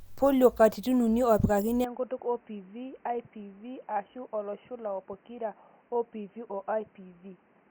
polio katitin uni opikakini enkutuk OPV, IPV, aashu oloshula pokira OPV o IPV